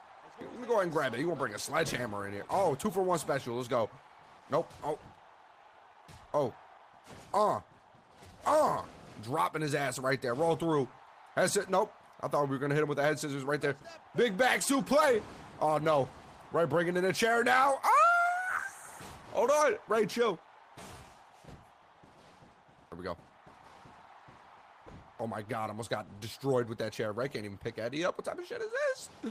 Let me go ahead and grab it. He won't bring a sledgehammer in here. Oh, two for one special. Let's go. Nope. Oh. Oh. Uh. Uh. Dropping his ass right there. Roll through. That's it. Nope. I thought we were going to hit him with the head scissors right there. Big back play? Oh, no. Right, bringing in a chair now. Ah! Hold on. Ray, chill. There we go. Oh my god, almost got destroyed with that chair. Right, can't even pick Eddie up. What type of shit is this?